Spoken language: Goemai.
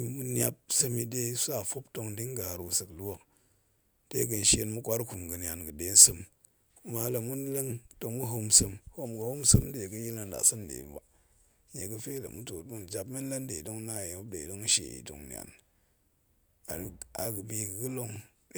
maniap sem yi tsa fop tong dinga ru sek lu hok dega̱n shien ma̱kwarkum ganian ga̱ ɗe nsem, kuma la ma̱leng tong ma hoom sem, ho̱o̱m ga̱ hoom sem nɗe ga̱yil nma nɗasana nde ba, nniaga̱ fe la matwoot jap men la nde tong na̱ yi muop nɗe tong shieyi tong nian a abi yaa̱ ga̱ long ɗe